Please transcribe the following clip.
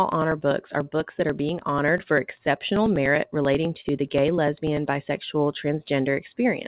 Honor books are books that are being honored for exceptional merit relating to the gay, lesbian, bisexual, transgender experience.